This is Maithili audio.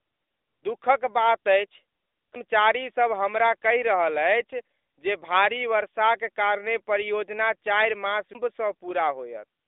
दुखक बात अछि। कर्मचारीसब हमरा कहि रहल अछि जे भारी वर्षाक कारणेँ परियोजना चारि मास विलम्बसँ पूरा होयत।